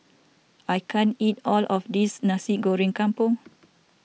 I can't eat all of this Nasi Goreng Kampung